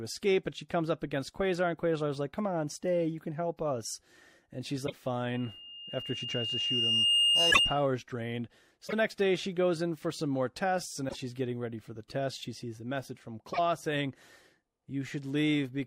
escape, but she comes up against Quasar, and Quasar's like, come on, stay, you can help us, and she's fine, after she tries to shoot him. All power's drained. So the next day she goes in for some more tests, and she's getting ready for the test, she sees a message from Klaw saying, You should leave